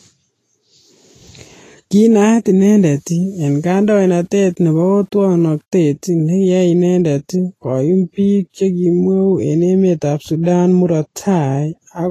Kiinaat inendet en kaindoinatet nebo otwoknatet nekiyai inendet koyum bik chekimweu en emetab Sudan murot tai ak